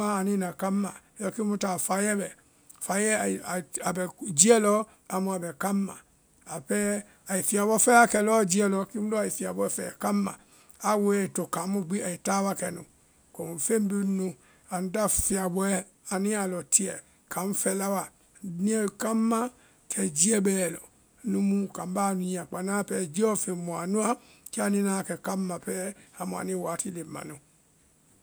maã anuĩ na kaŋma, yɔ kimu taɔ faiɛ bɛ, faiɛ a bɛ jiɛ lɔ amu a bɛ kaŋma, a pɛɛ ai fiyabɔ fɛɛ wa jiɛ kimu lɔ ai fiyabɔɛ fɛɛ kaŋma, a wooe ai to kaŋ mu gbi ai táa wa kɛ nu. komu feŋ bée nunu anu ta fiyabɔɛ anu a lɔ tiɛ kaŋ fɛla wa, niɛ kaŋma kɛ jiɛ bɛɛ lɔ. Nu mu kambá a nyia kpanã pɛɛ jiɔ feŋ mu anuã, kɛ anuĩ na wa kɛ kaŋma pɛɛ amu anuĩ wati léŋ ma nu.